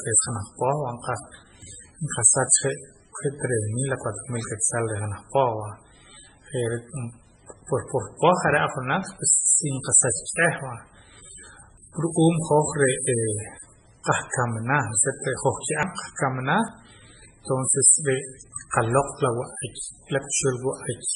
ke es janaj poh va nqasach je' tres mil a cuatro mil quetzal reh janaj poh va je're reh poh por poh hoj ojonaq pues si nqasach k'eh va ru'uum hoj re'ee qahkamana osea ke re' hoj ki'ab' qahkamana tonses re' nqaloq' la wa'ak la k'uxul wa'ak